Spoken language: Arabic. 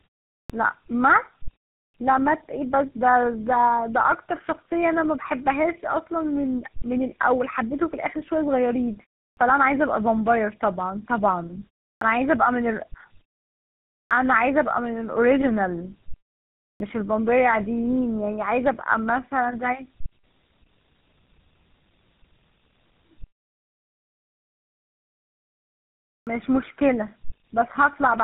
لا مهما لما ت- إيه بس ده ده ده اكتر شخصية انا ما بحبهاش اصلا من من الاول حبيته في الاخر شوية صغيرين فلا انا عايزة ابقى فامباير طبعا طبعا انا عايزة ابقى من ال... انا عايزة ابقى من الاوريجينال مش الفامباير العاديين يعني عايزة ابقى مثلا زي مش مشكلة بس هطلع